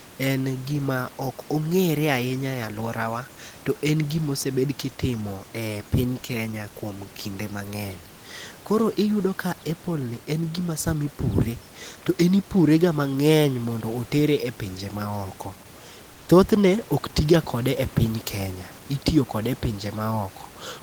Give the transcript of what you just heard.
in gima ok ong'ere ahinya e aluora wa. To en gima osebed kitimo e piny Kenya kuom kinde mang'eny. Koro iyudo ka apple ni en gima sami pure, to en ipure ga mang'eny mondo otere e pinje ma oko. Thoth ne ok ti ga kode e piny Kenya, itiyo kode e pinje ma oko.